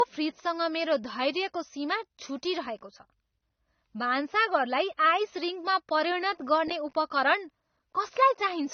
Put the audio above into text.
फ्रिजसँग मेरो धैर्यको सिमा छुटिरहेको छ। भान्साघऱलाई आइस रिङ्कमा परिणत गर्ने उपकरण कसलाई चाहिन्छ